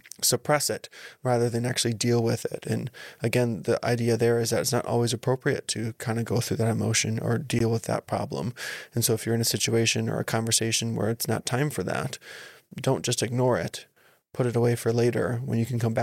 suppress it rather than actually deal with it. And again, the idea there is that it's not always appropriate to kind of go through that emotion or deal with that problem. And so if you're in a situation or a conversation where it's not time for that, don't just ignore it put it away for later when you can come